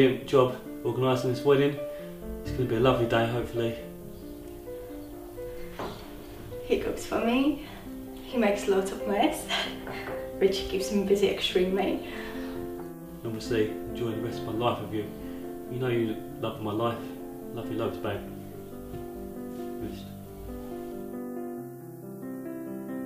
brilliant job organising this wedding. It's going to be a lovely day, hopefully. He cooks for me. He makes lots of mess, which keeps me busy extremely. Obviously, enjoy the rest of my life with you. You know you love my life lovely Love's Just